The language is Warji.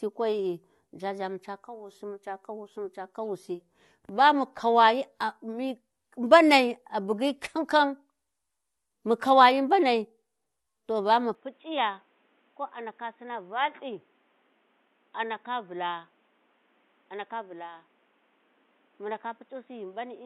ti khuwayi mu ca zha mu ca kawusi muca Kawusi muca Kawusi, ba mu kawayi a ummi mbanai a bughi Kankan mu Kawayi mbanai to ba mu puc'iya, ko ndaka Sinna vakthi "a ndaka vula'a a ndaka vula'a" mu ndaka puc'usi ghi mbani